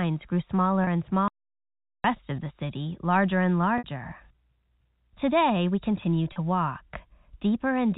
minds grew smaller and smaller, rest of the city larger and larger. Today, we continue to walk, deeper and